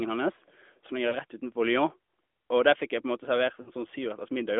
hans, som ligger rett utenfor Lyon, og der fikk jeg på en måte servert sånn syvretters middag, da.